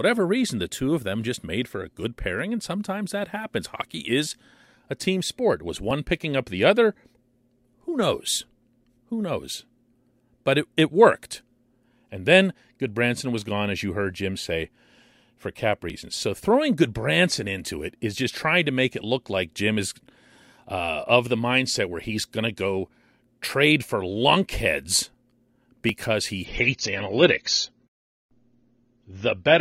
whatever reason, the two of them just made for a good pairing, and sometimes that happens. Hockey is a team sport. Was one picking up the other? Who knows? Who knows? But it, it worked. And then Gudbranson was gone, as you heard Jim say, for cap reasons. So throwing Gudbranson into it is just trying to make it look like Jim is uh, of the mindset where he's going to go trade for lunkheads because he hates analytics. The better